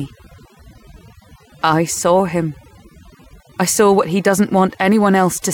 I saw him. I saw what he doesn't want anyone else to